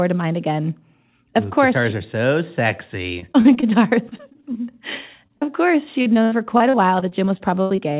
to mind again. Of Ooh, course, guitars are so sexy. Oh, guitars. of course, she had known for quite a while that Jim was probably gay,